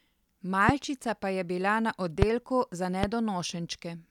Malčica pa je bila na oddelku za nedonošenčke.